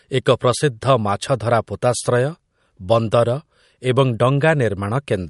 ଏକ ପ୍ରସିଦ୍ଧ ମାଛଧରା ପୋତାଶ୍ରୟ, ବନ୍ଦର, ଏବଂ ଡଙ୍ଗା ନିର୍ମାଣ କେନ୍ଦ୍ର